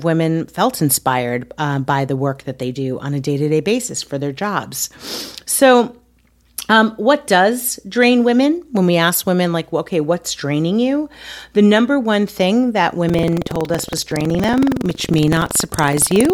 women felt inspired uh, by the work that they do on a day to day basis for their jobs. So um, what does drain women? When we ask women, like, okay, what's draining you? The number one thing that women told us was draining them, which may not surprise you,